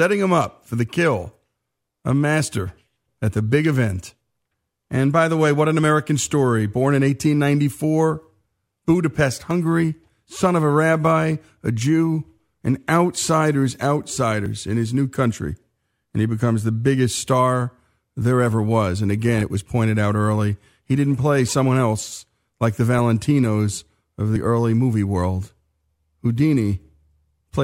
setting them up for the kill. A master at the big event. And by the way, what an American story. Born in 1894, Budapest, Hungary, son of a rabbi, a Jew, an outsider's outsiders in his new country. And he becomes the biggest star there ever was. And again, it was pointed out early, he didn't play someone else like the Valentinos of the early movie world. Houdini played